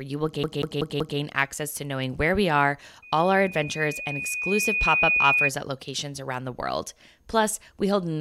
you will gain access to knowing where we are, all our adventures, and exclusive pop up offers at locations around the world. Plus, we hold